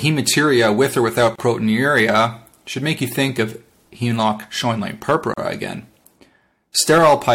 hematuria with or without proteinuria should make you think of Henoch Schoenlein purpura again. Sterile